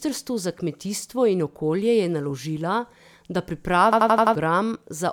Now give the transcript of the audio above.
za kmetijstvo in okolje je naložila, da pripravi program za